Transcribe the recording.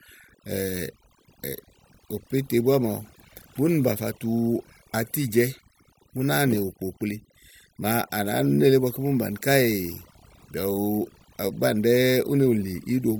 òpéte búá màawu. búnì bàa fa tu atíjɛ̀ɛ́ bú náa nò kpòkpli màa à nàáa nu nélèe ígbɔké búni bàni káèè bìà bùú banìi ɖɛ́ɛ́ úni wùlí íɖo